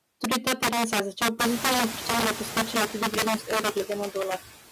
Tudi ta teden se je začel pozitivno, pri čemer je poskočila tudi vrednost evra glede na dolar.